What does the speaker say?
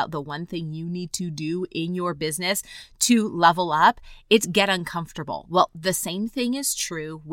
the one thing you need to do in your business to level up, it's get uncomfortable. Well, the same thing is true